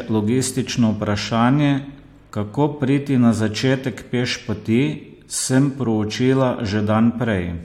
logistično vprašanje, kako priti na začetek pešpoti, sem proučila že dan prej.